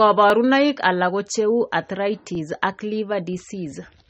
kabarunaik alak ko cheuu arthritis ak liver disease